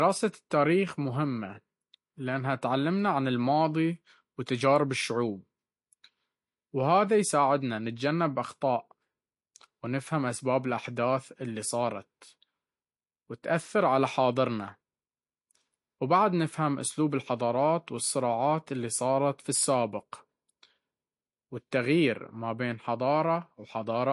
دراسة التاريخ مهمة لأنها تعلمنا عن الماضي وتجارب الشعوب، وهذا يساعدنا نتجنب أخطاء ونفهم أسباب الأحداث اللي صارت وتأثر على حاضرنا, وبعد نفهم أسلوب الحضارات والصراعات اللي صارت في السابق, والتغير ما بين حضارة وحضارة